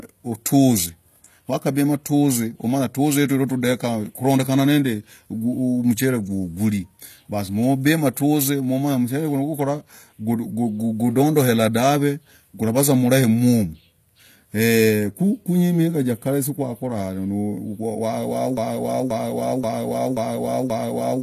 tuzii waka bimaah tuzii tuzii udekaa kulondekena na mchel ugulii basi na ubimaah tuzii ulamanya mchel guu yadodorevah dahv kuravavuzaa vulai mm eeeee kwinyii miigaa zakale kuzakuraa